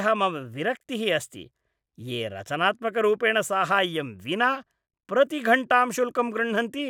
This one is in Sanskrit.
मम विरक्तिः अस्ति ये रचनात्मकरूपेण साहाय्यं विना प्रतिघण्टां शुल्कं गृह्णन्ति।